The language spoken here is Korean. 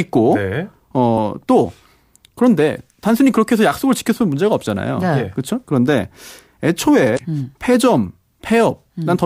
있고 네. 어또 그런데 단순히 그렇게 해서 약속을 지켰으면 문제가 없잖아요. 네. 그렇죠? 그런데 애초에 음. 폐점, 폐업 음. 난더